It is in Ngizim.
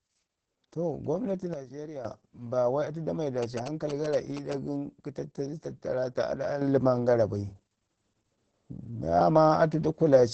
To, gwamnati Nigeria ba wai atu da maidatu ii ɗa gən tatali tattaraata aɗa ləman bai daame atu da kulaci